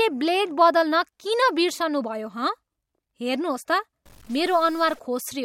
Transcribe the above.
Blade बदल्न किन बिर्सनुभयो हँ? हेर्नुहोस् त मेरो अनुहार खोस्रियो!